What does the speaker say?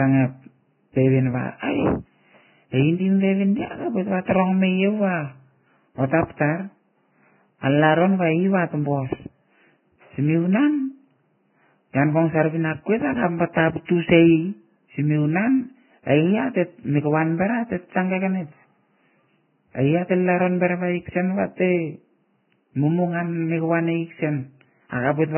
nge peven va, ai e i di mi vevin di akapoit na rongme iau va ot ta patar, ma lalron va e i va ta boss, simi vunan ian kong sar vinakoit akap ba ta putu se i, simi vunan e i at mi kovan ber ate tsang kekenets, e i ate lalron ber va e i kesen vat te mumu ngan mi kovon e i kesen, akapoit